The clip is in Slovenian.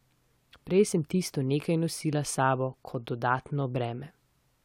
Prej sem tisto nekaj nosila s sabo kot dodatno breme.